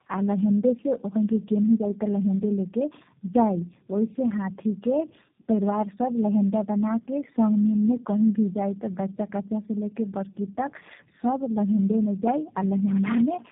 आ लहेन्डेसे ओकैनके केन्हु जाइत लहेन्डे लेके जाइ ओहिसे हातिके परिवार सब लहेन्डा बनाके संगमिलमे कही भि जाइत बचाकचा से लेके बर्की तक सब लहेन्डेमे जाई लहेन्डे ने